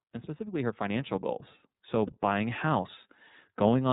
and specifically her financial goals. So, buying a house, going on